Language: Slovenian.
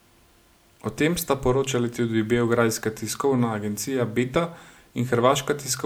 O tem sta poročali tudi beograjska tiskovna agencija Beta in hrvaška tiskovna